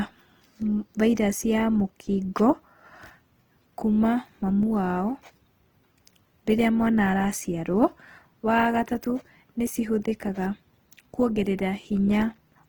vairaci ya mũkingo kuma mamu wao rĩrĩa mwana araciarwo. Wagatatũ nĩcihũthĩkaga kuongerera hinya